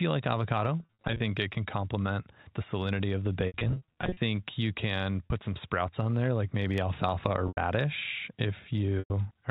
you like avocado, I think it can complement the salinity of the bacon. I think you can put some sprouts on there, like maybe alfalfa or radish if you are